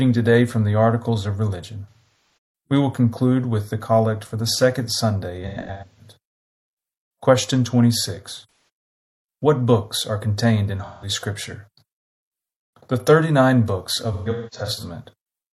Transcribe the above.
today from the Articles of Religion. We will conclude with the collect for the second Sunday in Advent. Question 26 What books are contained in Scripture? The 39 books of the Old Testament